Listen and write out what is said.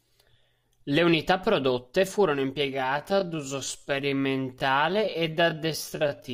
Le unità prodotte furono impiegate ad uso sperimentale ed addestrativo.